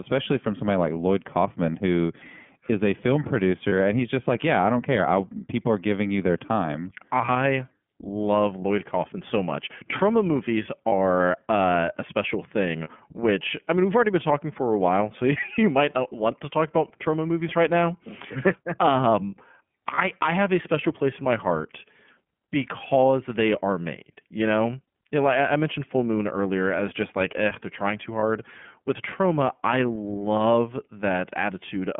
especially from somebody like Lloyd Kaufman, who is a film producer, and he's just like, yeah, I don't care. I, people are giving you their time. I love Lloyd Kaufman so much. Troma movies are uh, a special thing, which, I mean, we've already been talking for a while, so you might not want to talk about Troma movies right now. um, I, I have a special place in my heart because they are made, you know? You know, like I mentioned Full Moon earlier as just like, eh, they're trying too hard. With Troma, I love that attitude